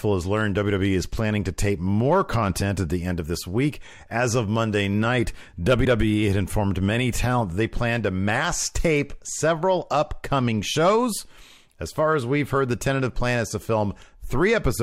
has learned WWE is planning to tape more content at the end of this week. As of Monday night, WWE had informed many talent they plan to mass tape several upcoming shows. As far as we've heard, the tentative plan is to film three episodes